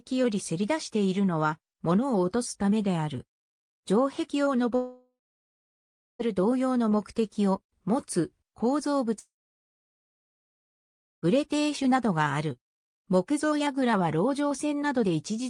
よりせり出しているのは、物を落とすためである。城壁を登る同様の目的を持つ構造物ブレテーシュなどがある。木造櫓は籠城戦などで一時